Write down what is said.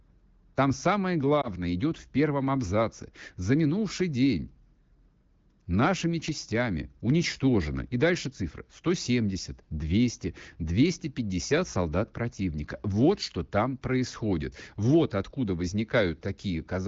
Там самое главное идет в первом абзаце. За минувший день нашими частями уничтожено, и дальше цифры, 170, 200, 250 солдат противника. Вот что там происходит. Вот откуда возникают такие, казалось